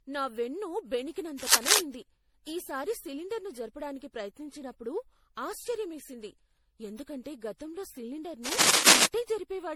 నా వెన్ను బెణికినంత పనయింది, ఈసారి సిలిండర్ను జరపడానికి ప్రయత్నించినప్పుడు ఆశ్చర్యమేసింది, ఎందుకంటే గతంలో సిలిండర్ను ఇట్టే జరిపేవాడిని.